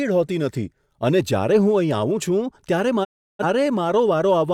ભીડ હોતી નથી અને જ્યારે હું અહીં આવું છું ત્યારે ક્યારેય મારો વારો